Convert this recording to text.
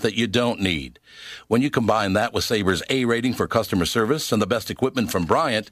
that you don't need. When you combine that with Sabre's A rating for customer service and the best equipment from Bryant,